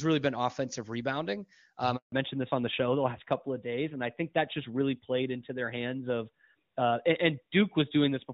really been offensive rebounding. Um, mentioned this on the show the last couple of days. And I think that just really played into their hands of, uh, and Duke was doing this